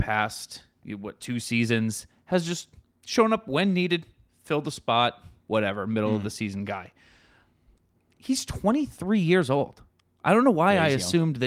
past what two seasons has just shown up when needed, filled the spot, whatever, middle mm. of hmm. the season guy. He's 23 years old. I don't know why yeah, I assumed young. that